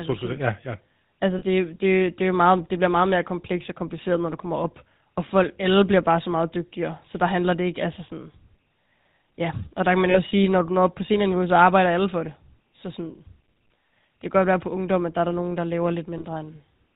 altså, så, så, ja, ja. Altså det, det, det, er jo meget, det bliver meget mere komplekst og kompliceret, når du kommer op og folk, alle bliver bare så meget dygtigere, så der handler det ikke, altså sådan, ja, og der kan man også sige, når du når op på seniorniveau, så arbejder alle for det, så sådan, det kan godt være på ungdom, at der er der nogen, der lever lidt mindre end,